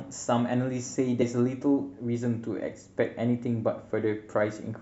some analysts say there is little reason to expect anything but further price